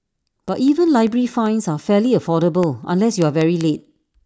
but even library fines are fairly affordable unless you are very late